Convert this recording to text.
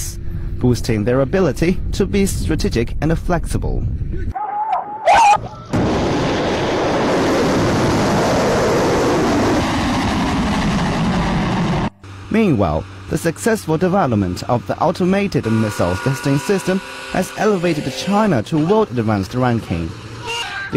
boosting their ability to be strategic and flexible. Meanwhile, the successful development of the automated missile testing system has elevated China to world advanced ranking. The